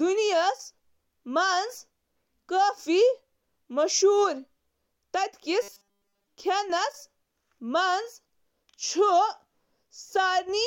یُس street food تہٕ ریسٹورنٹَن منٛز اَہَم ڈِش